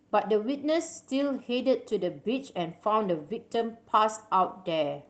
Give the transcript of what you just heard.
but the witness still headed to the beach and found the victim passed out there